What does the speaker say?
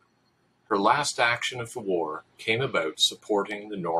Her last action of the war came about supporting the